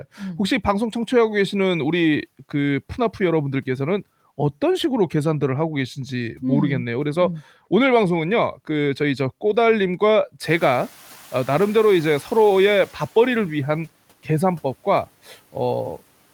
음. 혹시 방송 청취하고 계시는 우리 그 푸나푸 여러분들께서는 어떤 식으로 계산들을 하고 계신지 음. 모르겠네요. 그래서 음. 오늘 방송은요, 그 저희 저 꼬달님과 제가 어, 나름대로 이제 서로의 밥벌이를 위한 계산법과 어,